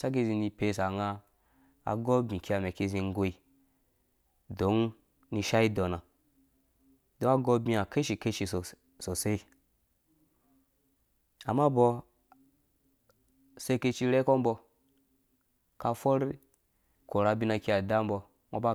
isaki izĩ ipesa nga agau ubiĩ akei umɛn iki inggoi don ni isha-idon na. don agɔu ebiĩ ha ukashi-kashi sosai, amma abɔ usakaci urhekpɔ umbɔ aka fɔr ikurha abima kia adambɔ ungo uba